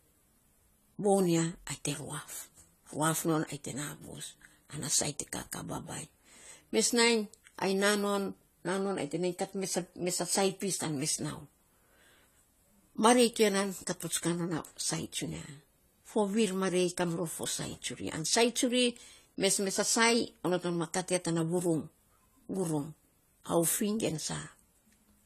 voun ya ai te ruaf. Ruaf non ai te na bus ana saii te kaka babainy. Mes nainy ai na non ai te nainy kat mes a saii pis tan mes nau. Marei to ya nan kat patsukan non a saii tsunia. Fo vir marei kamiror fo saii tsuri. An fo saii, mesmes a saii onot non ma kat ya tana vurung. Vurung, aufiny gen sa.